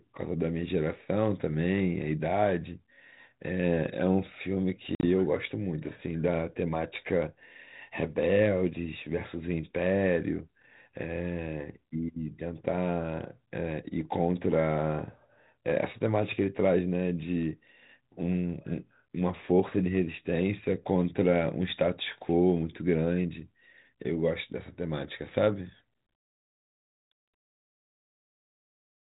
por causa da minha geração também, a idade. É, é um filme que eu gosto muito, assim, da temática rebeldes versus o império, é, e, e tentar é, ir contra é, essa temática que ele traz, né, de um- um- uma força de resistência contra um status quo muito grande. Eu gosto dessa temática, sabe?